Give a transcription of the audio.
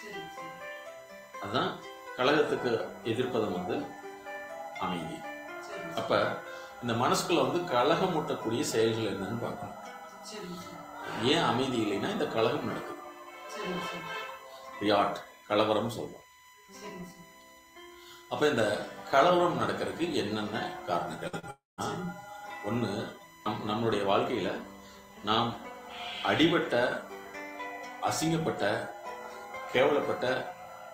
அதுதான் கழகத்துக்கு எதிர்ப்பதம் வந்து அமைதி அப்போ இந்த மனசுக்குள்ளே வந்து கழகம் ஊட்டக்கூடிய செயல்கள் என்னன்னு பார்க்கணும் ஏன் அமைதி இல்லைன்னா இந்த கழகம் நடக்குது யாட் கலவரம் சொல்லுவோம் அப்போ இந்த கலவரம் நடக்கிறதுக்கு என்னென்ன காரணங்கள் ஒன்று நம் நம்மளுடைய வாழ்க்கையில் நாம் அடிபட்ட அசிங்கப்பட்ட கேவலப்பட்ட